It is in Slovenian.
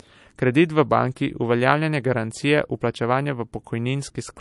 Kredit v banki, uveljavljanje garancije, vplačevanje v pokojninski